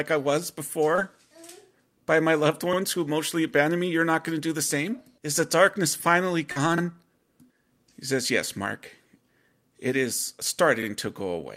like I was before by my loved ones who emotionally abandoned me. You're not going to do the same? Is the darkness finally gone? He says, Yes, Mark. It is starting to go away.